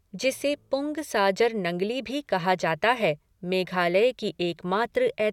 जिसे पुंग साजर नंगली भी कहा जाता है, मेघालय की एकमात्र